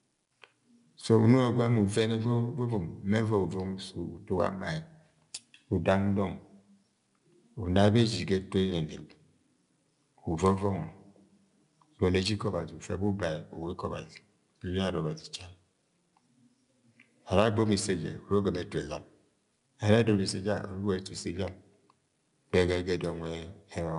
mẹ ẹvọi uvọngọ uso utuk ama-iẹ udang dọng una beji ga ẹtu ẹnẹnẹb uvọvọngọ ẹgọnọ eje ikọ Ọbazi ufe wẹ ubai uula ikọ Ọbazi uyara Obazi choum, ara abo ga isẹ jẹ uru gɨma ẹtu ẹzam ara awa ise ja uru udọb ẹtọ isẹ ja gbẹga ege dọng nwẹ ẹwa